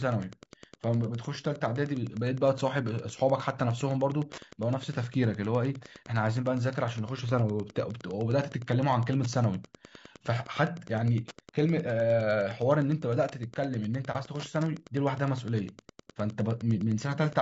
ثانوي فلما بتخش تالتة اعدادي بقيت بقى تصاحب اصحابك حتى نفسهم برضو بقوا نفس تفكيرك اللي هو ايه احنا عايزين بقى نذاكر عشان نخش ثانوي وبت- وبت- وبدات تتكلموا عن كلمه ثانوي فحد يعني كلمه آه، حوار ان انت بدات تتكلم ان انت عايز تخش ثانوي دي لوحدها مسؤوليه فانت ب... من من سنه ثالثه